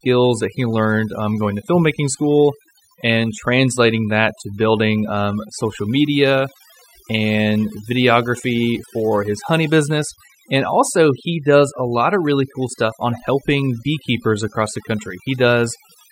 skills that he learned um, going to filmmaking school, and translating that to building um, social media and videography for his honey business. And also, he does a lot of really cool stuff on helping beekeepers across the country. He does